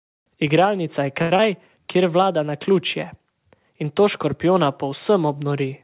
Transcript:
Igralnica je kraj, kjer vlada naključje, in to škorpijona povsem obnori.